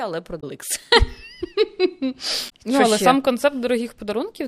але продаю ликс. Ну, але ще? сам концепт дорогих подарунків